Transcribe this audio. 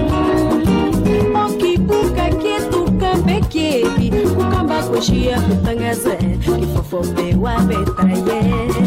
bekebi kukamba koshia kutangaza kifofo pewa betraye